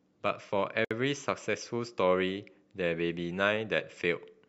but for every successful story there may be nine that failed